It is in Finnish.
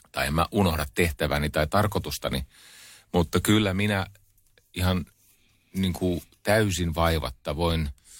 Tai en mä unohda tehtäväni tai tarkoitustani. Mutta kyllä minä ihan niin kuin täysin vaivatta voin –